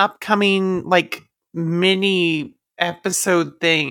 upcoming like mini episode thing,